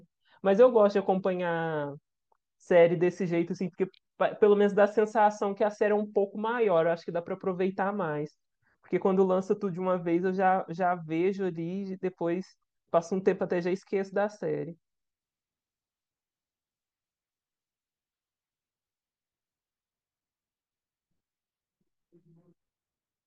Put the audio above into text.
Mas eu gosto de acompanhar série desse jeito, assim, porque pa- pelo menos dá a sensação que a série é um pouco maior, eu acho que dá para aproveitar mais. Porque quando lança tudo de uma vez, eu já, já vejo ali, e depois passa um tempo até já esqueço da série.